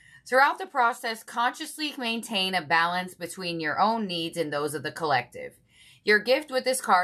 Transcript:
Throughout the process, consciously maintain a balance between your own needs and those of the collective. Your gift with this card